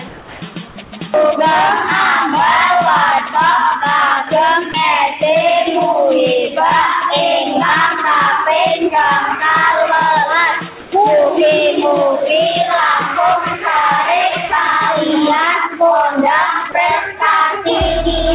mencari ilmu.